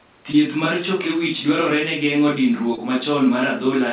thieth na choke wich dwarore na geng'o (dinruok machon mar adhola